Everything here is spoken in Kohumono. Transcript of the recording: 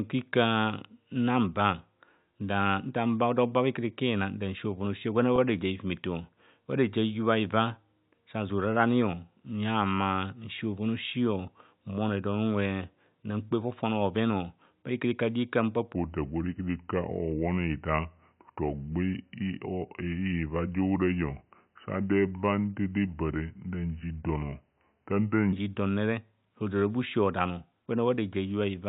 kwe nang m ba nda mba bha ikaakka ina nda nsi oven aosi gwene ora bha reje a hifumeta bha reje a hiyubha hiva.